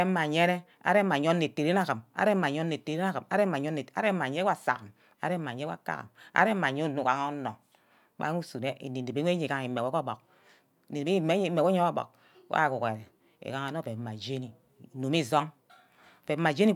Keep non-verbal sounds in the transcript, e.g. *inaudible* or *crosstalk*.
ayene, areme aye eteren agim *hesitation* areme aye uwase amme, aremme aye uwaka, areme mma aye onor uga onor gba wor usunor ene-nep urumor ke orbuck, imene yene uyugu orbork wa aghure igahanne oven mme jeni inume isong, oven mma jeni